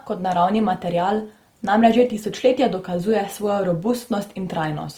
kot naravni material namreč že tisočletja dokazuje svojo robustnost in trajnost.